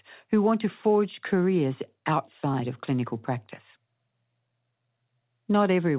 who want to forge careers outside of clinical practice. Not everyone